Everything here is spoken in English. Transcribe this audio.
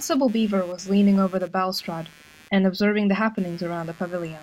Constable Beaver was leaning over the balustrade and observing the happenings around the pavilion.